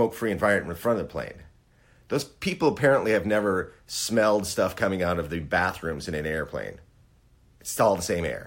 smoke-free environment in front of the plane. Those people apparently have never smelled stuff coming out of the bathrooms in an airplane. It's all the same air.